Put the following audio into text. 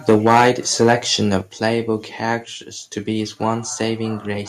the wide selection of playable characters to be its one saving grace.